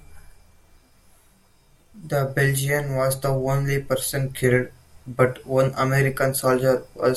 The Belgian was the only person killed, but one American soldier was